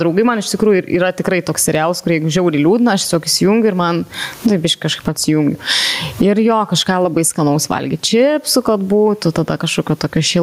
draugai man iš tikrųjų yra tikrai toks serialas, kur jeigu žiauri liūdna, aš tiesiog įsijungiu ir man, nu, taip, iš kažkaip pats jungiu. Ir jo, kažką labai skanaus valgyti. Čipsų, kad būtų, tada kažkokio tokio